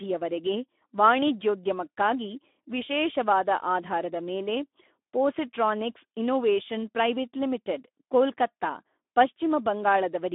ಅವಧಿಯವರೆಗೆ ವಾಣಿಜ್ಯೋದ್ಯಮಕ್ಕಾಗಿ ವಿಶೇಷವಾದ ಆಧಾರದ ಮೇಲೆ Positronics innovation private limited, Kolkata, ಪಶ್ಚಿಮ ಬಂಗಾಳದವರಿಗೆ